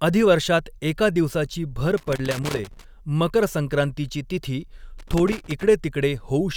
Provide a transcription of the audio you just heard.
अधिवर्षात एका दिवसाची भर पडल्यामुळे, मकर संक्रांतीची तिथी थोडी इकडेतिकडे होऊ